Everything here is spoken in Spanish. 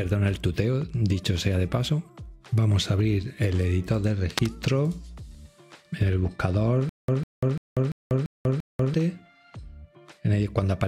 Perdona el tuteo, dicho sea de paso. Vamos a abrir el editor de registro. En el buscador siempre cuando